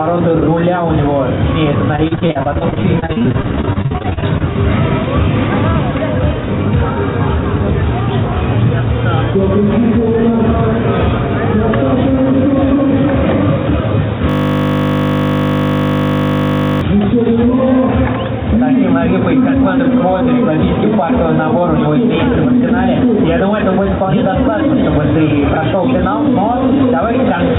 провороты руля у него имеются в наличии, а потом еще на вип. Таким Агипой Кахманов Кройтер и классический парковый набор у него имеется в арсенале. Я думаю, это будет вполне достаточно, чтобы ты прошел финал, но давай